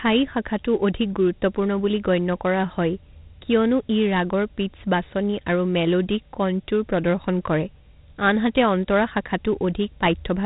স্থায়ী শাখাটো অধিক গুৰুত্বপূৰ্ণ বুলি গণ্য কৰা হয় কিয়নো ই ৰাগৰ পিটচ্‌ বাছনি আৰু মেলোডিক কনট্যুৰ প্ৰদৰ্শন কৰে, আনহাতে অন্তৰা শাখাটো অধিক পাঠ্যভাৱে